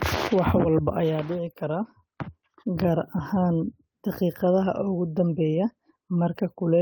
"Wax walba ayaa dhici kara, gaar ahaan daqiiqadaha ugu dambeeya marka kulaylku